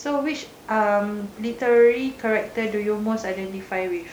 so which um literary character do you most identify with